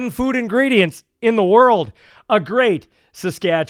food ingredients in the world. A great Saskatchewan